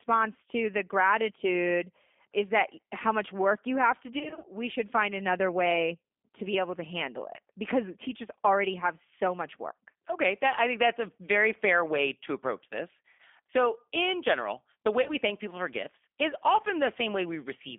response to the gratitude is that how much work you have to do, we should find another way to be able to handle it because teachers already have so much work. Okay, that, I think that's a very fair way to approach this. So, in general, the way we thank people for gifts is often the same way we receive